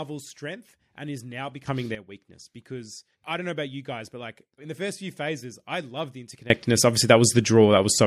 Marvel's strength and is now becoming their weakness because I don't know about you guys, but like in the first few phases, I loved the interconnectedness. Obviously, that was the draw. That was so